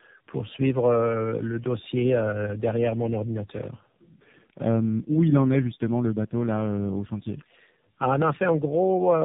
pour suivre le dossier derrière mon ordinateur. où il en est justement le bateau là au chantier ah, on a fait un gros,